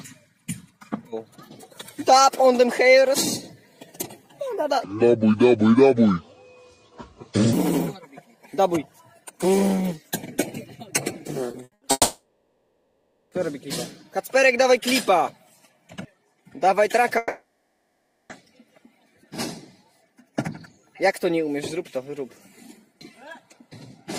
Tap on them hairs. No, da, da, dabuj, dabuj, dabuj. Dabuj. Kto robi klipa? Kacperek, dawaj klipa. Dawaj traka, Jak to nie umiesz? Zrób to, zrób.